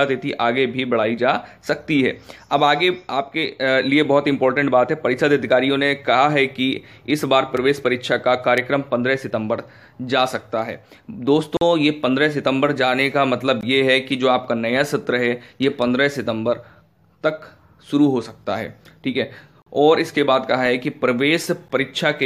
तिथि आगे भी बढ़ाई जा सकती है अब आगे आपके लिए बहुत इंपॉर्टेंट बात है परिषद अधिकारियों ने कहा है कि इस बार प्रवेश परीक्षा का कार्यक्रम पंद्रह सितंबर जा सकता है दोस्तों ये पंद्रह सितंबर जाने का मतलब ये है कि जो आपका नया सत्र है ये पंद्रह सितंबर तक शुरू हो सकता है ठीक है और इसके बाद कहा है कि प्रवेश परीक्षा के